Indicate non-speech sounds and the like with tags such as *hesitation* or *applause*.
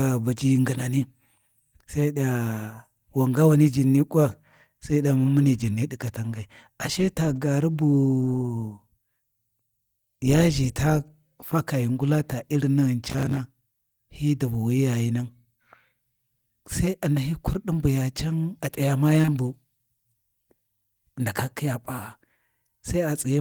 gha ghu buji nginaniSai *hesitation* muni Jin ni ɗi kakangai ashe ta gari bu *hesitation* canna, ya ʒhi ta faka ta ngula Irin naghun ta caana hi davu wi yayi nan, sai a nahi kurɗi bu ya can, a t’aya ma yani bu ghi ndaka khiya p’aa Sai a tsighi